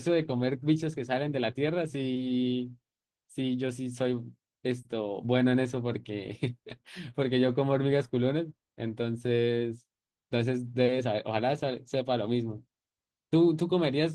eso de comer bichos que salen de la tierra, sí, sí, yo sí soy esto bueno en eso porque, porque yo como hormigas culones, entonces, entonces debes saber, ojalá sa- sepa lo mismo. ¿Tú, tú comerías,